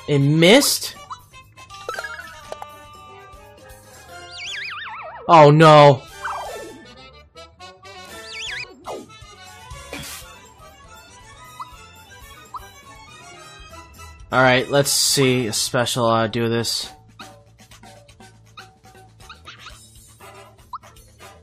It missed? Oh no. Alright, let's see a special uh, do this.